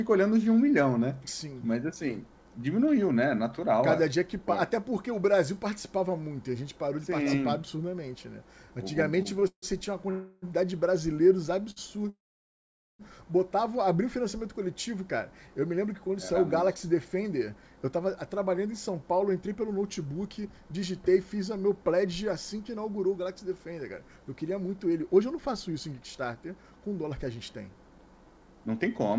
fica olhando os de um milhão, né? Sim. Mas assim, diminuiu, né? Natural. Cada dia que pa... É. até porque o Brasil participava muito, e a gente parou de Sim. participar absurdamente, né? Antigamente você tinha uma quantidade de brasileiros absurda, botava, abriu financiamento coletivo, cara. Eu me lembro que quando Era saiu muito... o Galaxy Defender, eu tava ah, trabalhando em São Paulo, entrei pelo notebook, digitei, fiz o meu pledge assim que inaugurou o Galaxy Defender, cara. Eu queria muito ele. Hoje eu não faço isso em Kickstarter com o dólar que a gente tem. Não tem como.